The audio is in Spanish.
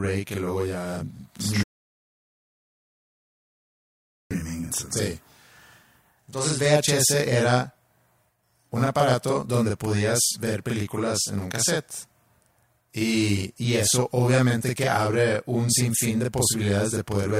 Blu-ray, que luego ya... Mm, Streaming, etc. Sí. Entonces VHS era un aparato donde podías ver películas en un cassette. Y, eso obviamente que abre un sinfín de posibilidades de poder ver